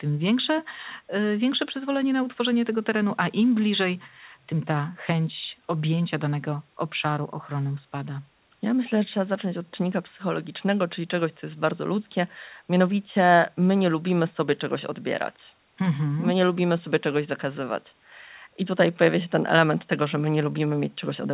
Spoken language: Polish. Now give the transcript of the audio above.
tym większe, y, większe przyzwolenie na utworzenie tego terenu, a im bliżej, tym ta chęć objęcia danego obszaru ochroną spada. Ja myślę, że trzeba zacząć od czynnika psychologicznego, czyli czegoś, co jest bardzo ludzkie. Mianowicie, my nie lubimy sobie czegoś odbierać. Mhm. My nie lubimy sobie czegoś zakazywać. I tutaj pojawia się ten element tego, że my nie lubimy mieć czegoś